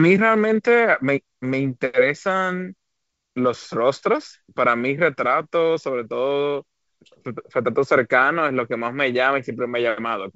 mí realmente me, me interesan los rostros. Para mí, retratos, sobre todo ret- retratos cercanos, es lo que más me llama y siempre me ha llamado,